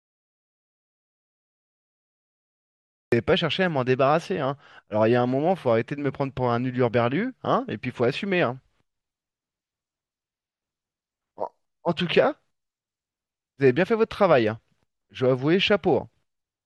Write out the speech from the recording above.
n'avez pas cherché à m'en débarrasser, hein. Alors il y a un moment, faut arrêter de me prendre pour un hurluberlu, hein, et puis faut assumer, hein. En, en tout cas, vous avez bien fait votre travail, hein. Je dois avouer, chapeau. hein.